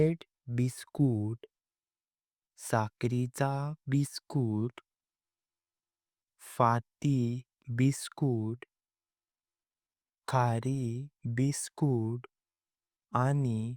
बिस्कुट, साखरीचं बिस्कुट, फाटी बिस्कुट, खारी बिस्कुट,